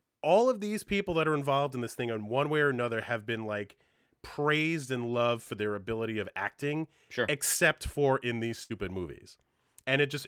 All of these people that are involved in this thing, in one way or another, have been like praised and loved for their ability of acting, sure. except for in these stupid movies, and it just